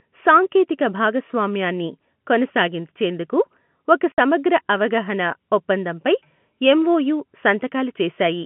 సాంకేతిక భాగస్వామ్యాన్ని కొనసాగించేందుకు ఒక సమగ్ర అవగాహన ఒప్పందంపై ఎంఓయు సంతకాలు చేశాయి.